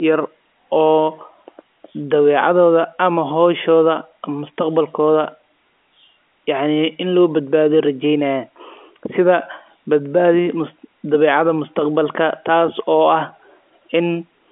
yar oo dawecadoda ama xowshoda, mustaqbalkoda, yacni in lobadbadiyo rajeynaya, sidha badbadi dawecada mustaqbalka, taas oo ah in